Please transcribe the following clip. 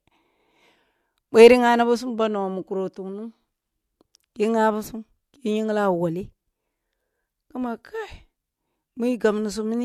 Boh yiri ngabisum ba nongho mu kura tungnun yi nga bisum ki yigle a ba woleh, kuma kai mi yi gabnisum